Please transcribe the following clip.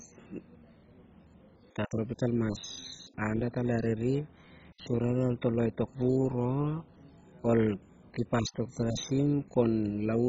rhop dat el mas arehreh sur dat el toloi toh wuvur